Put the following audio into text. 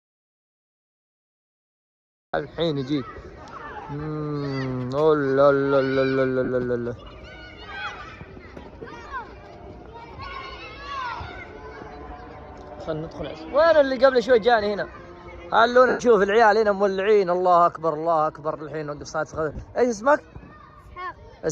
الحين يجيك اممم الله الله الله الله الله الله خلنا ندخل وين اللي قبل شوي جاني هنا خلونا نشوف العيال هنا مولعين الله اكبر الله اكبر الحين نوقف صلاه ايش اسمك؟ اسحاق